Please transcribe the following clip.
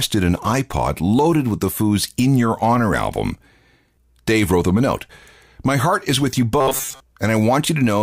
an iPod loaded with the Foo's In Your Honor album. Dave wrote them a note My heart is with you both, and I want you to know